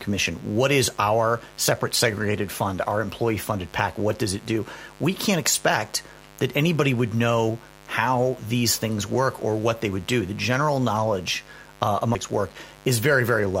Commission? What is our separate segregated fund, our employee funded PAC? What does it do? We can't expect that anybody would know how these things work or what they would do. The general knowledge uh, amongst politics work is very, very low.